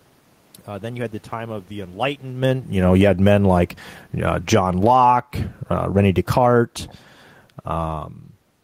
Uh, then you had the time of the Enlightenment. You know, you had men like John Locke, René Descartes. Um,